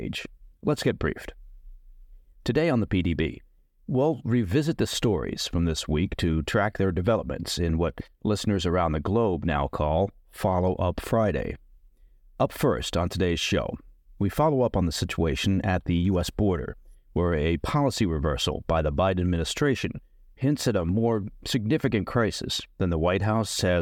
stage. Let's get briefed. Today on the PDB, we'll revisit the stories from this week to track their developments in what listeners around the globe now call Follow Up Friday. Up first on today's show, we follow up on the situation at the U.S. border, where a policy reversal by the Biden administration hints at a more significant crisis than the White House has